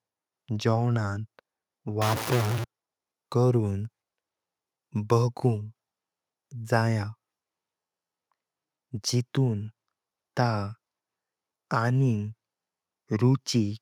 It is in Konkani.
जवणन वापर करुं बागुं जया जेतून तां आनि रुचीक